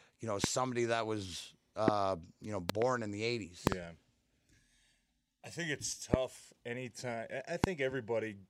you know somebody that was uh, you know born in the 80s yeah i think it's tough anytime i think everybody